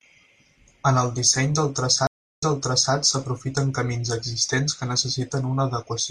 En el disseny del traçat s'aprofiten camins existents que necessiten una adequació.